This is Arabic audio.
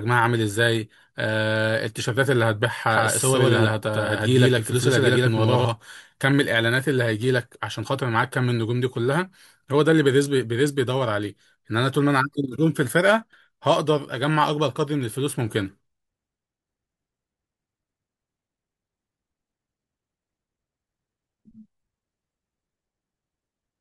حجمها عامل إزاي آه التيشيرتات اللي هتبيعها الصور اللي هت... هتجيلك الفلوس اللي هتجيلك من وراها كم الإعلانات اللي هيجيلك عشان خاطر معاك كم النجوم دي كلها هو ده اللي بيريز بي... بيريز بيدور عليه ان انا طول ما انا عندي نجوم في الفرقه هقدر اجمع اكبر قدر من الفلوس ممكنه